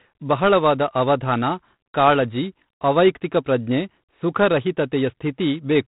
ಬಹಳವಾದ ಅವಧಾನ, ಕಾಳಜಿ, ಅವೈಕ್ತಿಕ ಪ್ರಜ್ಞೆ, ಸುಖರಹಿತತೆಯ ಸ್ಥಿತಿ ಬೇಕು.